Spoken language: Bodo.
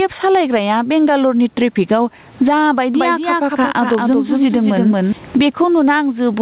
केब सालायग्राया बेंगाल'रनि ट्रेफिकआव जाबायदि आखा फाखा आदबजों जुजिदोंमोन, बेखौ नुना आं जोबोद